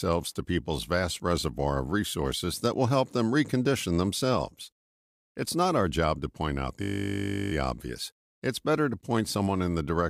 ourselves to people's vast reservoir of resources that will help them recondition themselves. It's not our job to point out the obvious. It's better to point someone in the direction